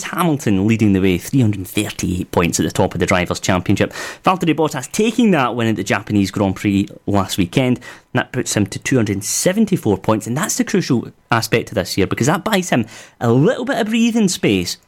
Hamilton leading the way, 338 points at the top of the Drivers' Championship. Valtteri Bottas taking that win at the Japanese Grand Prix last weekend. That puts him to 274 points, and that's the crucial aspect of this year because that buys him a little bit of breathing space